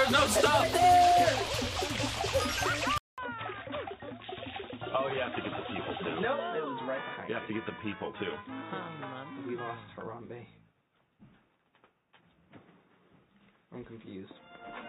no stuff. Right oh, you have to get the people too. No, nope, it was right behind. You have to get the people too. we lost Harambe. I'm confused.